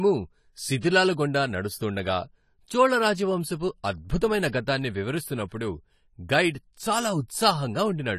శిధిలాల గుండా నడుస్తుండగా చోళ రాజవంశపు అద్భుతమైన గతాన్ని వివరిస్తున్నప్పుడు గైడ్ చాలా ఉత్సాహంగా ఉండినాడు.